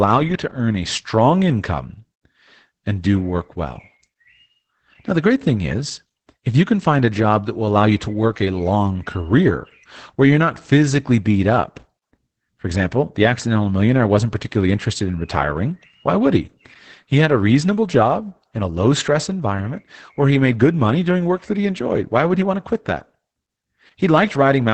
allow you to earn a strong income and do work well. Now, the great thing is, if you can find a job that will allow you to work a long career where you're not physically beat up, for example, the accidental millionaire wasn't particularly interested in retiring. Why would he? He had a reasonable job in a low stress environment where he made good money doing work that he enjoyed. Why would he want to quit that? He liked riding